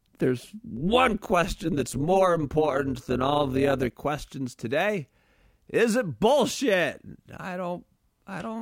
there's one question that's more important than all the other questions today. Is it bullshit? I don't I don't